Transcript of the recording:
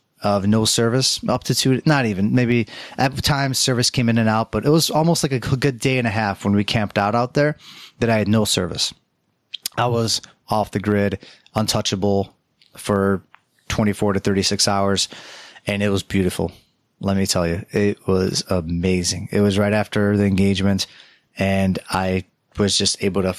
of no service, up to two, not even, maybe at times service came in and out, but it was almost like a good day and a half when we camped out out there that I had no service. I was off the grid, untouchable for 24 to 36 hours, and it was beautiful. Let me tell you, it was amazing. It was right after the engagement, and I was just able to